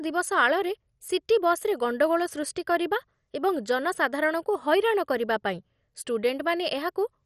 ଦିବସ ଆଳରେ ସିଟି ବସ୍‌ରେ ଗଣ୍ଡଗୋଳ ସୃଷ୍ଟି କରିବା ଏବଂ ଜନସାଧାରଣଙ୍କୁ ହଇରାଣ କରିବା ପାଇଁ ଷ୍ଟୁଡେଣ୍ଟମାନେ ଏହାକୁ